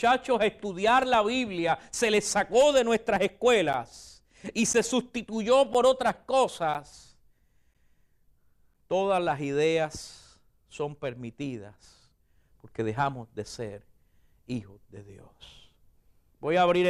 muchachos a estudiar la Biblia se les sacó de nuestras escuelas y se sustituyó por otras cosas, todas las ideas son permitidas porque dejamos de ser hijos de Dios. Voy a abrir